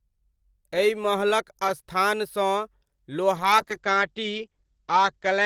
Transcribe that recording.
एहि महलक स्थानसँ लोहाक काँटी आ